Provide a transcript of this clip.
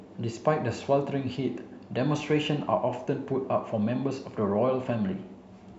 despite the sweltering heat demonstration are often put up for members of the royal family